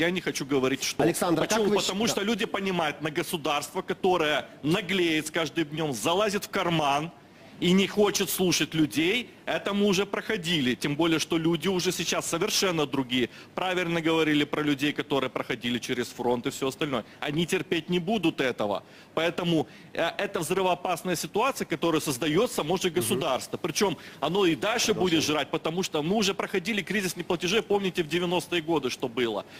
Я не хочу говорить, что. Александр, Почему? Как вы... Потому что люди понимают, на государство, которое наглеет с каждым днем, залазит в карман, и не хочет слушать людей, это мы уже проходили. Тем более, что люди уже сейчас совершенно другие. Правильно говорили про людей, которые проходили через фронт и все остальное. Они терпеть не будут этого. Поэтому э, эта взрывоопасная ситуация, которая создается, может государство. Угу. Причем оно и дальше Продолжим. будет жрать, потому что мы уже проходили кризис неплатежей, помните, в 90-е годы что было.